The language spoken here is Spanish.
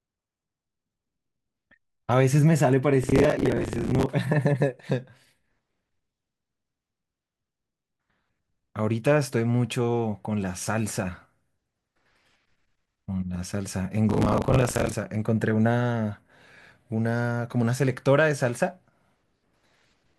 A veces me sale parecida y a veces no. Ahorita estoy mucho con la salsa, con la salsa, engomado con la salsa. Encontré una, una, como una selectora de salsa